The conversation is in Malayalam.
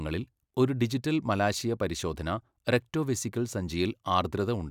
ഒരു ഡിജിറ്റൽ മലാശയ പരിശോധന റെക്ടോവെസിക്കൽ സഞ്ചിയിൽ ആർദ്രത